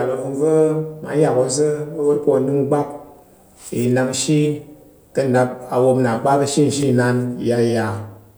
ovəngva̱ ma yak oza̱ mi wor pa̱ onəm bak inak shi nnap awop na pa̱ ka̱ ashe nzhi inan yaya